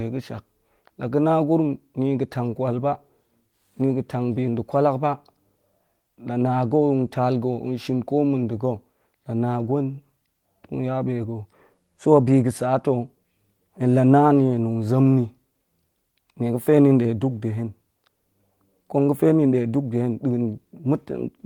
ga̱shak, la ga̱ na gurum a ga̱ tang kwal ba ni ga̱ tang bi nda̱ kwalak ba lar na ga̱ tong tal ga̱ tong shin ko mma̱ nda̱ ga̱, tong yabe ga̱, hen la̱ na ni, hen tong yong ni nnie ga̱ fe ni nde duk nɗa hen kong ga̱fe ni nde duk nda̱